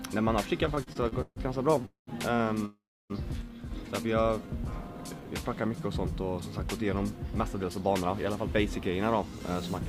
men annars tycker jag faktiskt det har gått ganska bra. Um, så vi har vi mycket och sånt och som sagt gått igenom mestadels av banorna, i alla fall basic-grejerna då, eh, så man kan